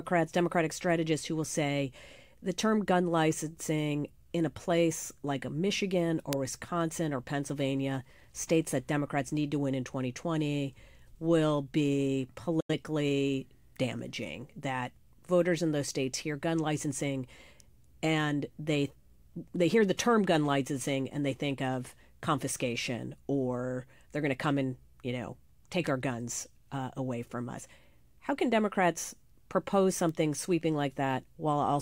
Democrats, Democratic strategists, who will say the term gun licensing in a place like Michigan or Wisconsin or Pennsylvania, states that Democrats need to win in 2020, will be politically damaging. That voters in those states hear gun licensing and they they hear the term gun licensing and they think of confiscation or they're going to come and you know, take our guns uh, away from us. How can Democrats propose something sweeping like that while